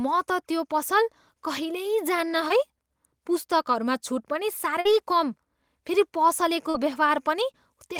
म त त्यो पसल कहिल्यै जान्न है! पुस्तकहरूमा छुट पनि साह्रै कम। फेरि पसलेको व्यवहार पनि